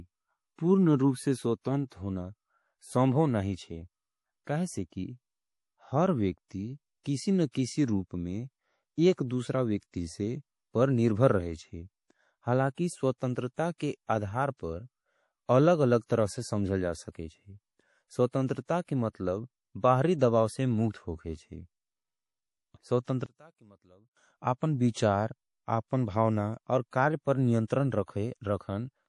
पूर्ण रूप से स्वतन्त होना संभौन नहीं छे। कैसे कि हर वेक्ति किसी न किसी रूप में एक दूसरा वेक्ति से पर निर्भर रहे छे। हलाकि स्वतन्त्रता के अधार पर अलग-अलग तरह से समझल जा सके जे। स्वतन्त्रता के मतलब बाहरी दबाव से मुग्ध होगे जे। स्वतन्त्रता के मतलब आपन विचार, आपन भावना और कार्य पर नियंत्रन रखन